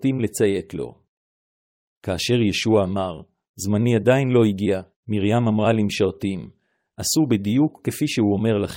לציית לו. כאשר ישוע אמר, זמני עדיין לא הגיע, מרים אמרה למשרתים, עשו בדיוק כפי שהוא אומר לכם,